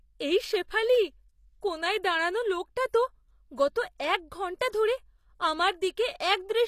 এই শেফালি, কোণায় দাঁড়ানো লোকটা তো গত এক ঘন্টা ধরে আমার দিকে একদৃষ্টে